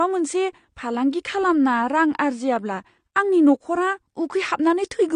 मोनसे फालांगि खालामना रां आर्जियाब्ला आंनि नखरा उखैहाबनानै थैगोन।